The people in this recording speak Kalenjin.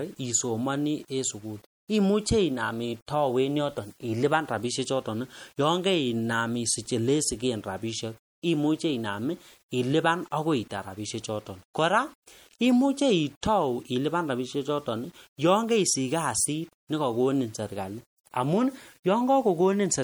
eng sukul akisich kasit nekakonin serkalit amuu